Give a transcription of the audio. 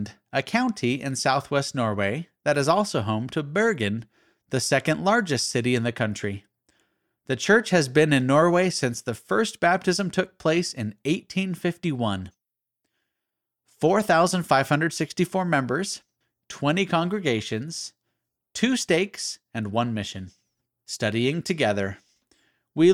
a county in southwest Norway that is also home to Bergen, the second largest city in the country. The church has been in Norway since the first baptism took place in 1851. 4,564 members, 20 congregations, two stakes, and one mission. Studying together. We